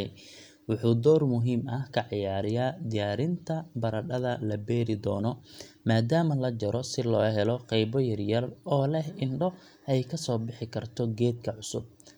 wuxuu door muhiim ah ka ciyaaraa diyaarinta baradhada la beeri doono, maadaama la jaro si loo helo qaybo yar yar oo leh indho ay ka soo bixi karto geedka cusub;